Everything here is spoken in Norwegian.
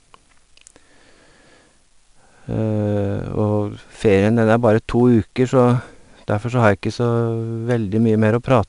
Og ferien den er bare to uker, så derfor så har jeg ikke så veldig mye mer å prate